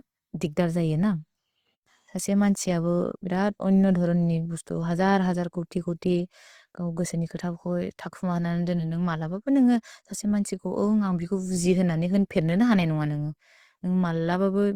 दिग्दर् जैë न। ससे मन्त्सि हबो बिदत् ओनो धोरोन् नि बुस्तु, हजर् हजर् कोति कोति गुसनि कुतप् कोइ, तकुफ् मा नन द्ëन्ग् नन्ग्ë मलपप, नन्ग्ë ससे मन्त्सि कुक्पने पुर नन्ग्ë बुजिन हनेनुअ नन्ग्ë। नन्ग्ë मलपप